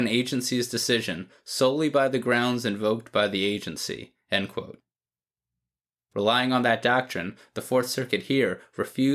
an agency's decision solely by the grounds invoked by the agency, end quote. Relying on that doctrine, the Fourth Circuit here refused